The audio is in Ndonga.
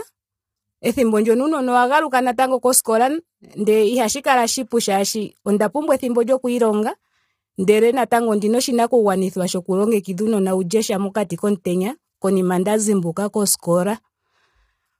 Ethmbo ndyoka uunona owa galuka natango koskola. ndele ihashi kala oshipu molwaashoka onda pumbwa ethimbo lyoku ilonga ndele natango ondina oshinakugwanithwa dhoku longekidhila aanona ya lye sha mokati komutenya konima nda zimbuka koskola.